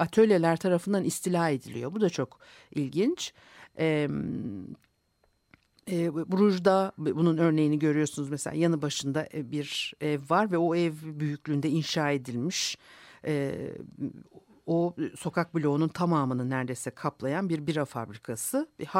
atölyeler tarafından istila ediliyor. Bu da çok ilginç. Evet. E, Bruj'da bunun örneğini görüyorsunuz mesela yanı başında e, bir ev var ve o ev büyüklüğünde inşa edilmiş e, o sokak bloğunun tamamını neredeyse kaplayan bir bira fabrikası. E,